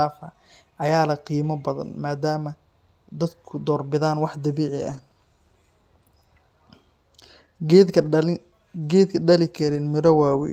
dhaaf ah ayaa leh qiimo badan maadaama dadku doorbidaan wax dabiici ah. Geedka dhalin kara miro waaweyn